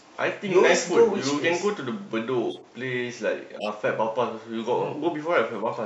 I think nice food you can go to the Bedok place like uh Fat-Papas also you got go before right Fat-Papas